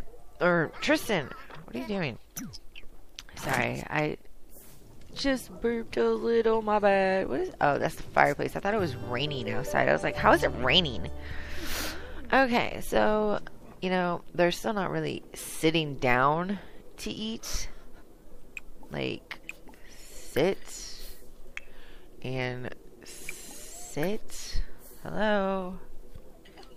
or, Tristan, what are you doing? Sorry, I just burped a little, my bad. What is, oh, that's the fireplace. I thought it was raining outside. I was like, how is it raining? Okay, so, you know, they're still not really sitting down to eat. Like, sit and sit. Hello?